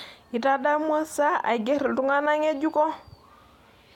Itadamua sa aigerr iltung'gana ngejuko?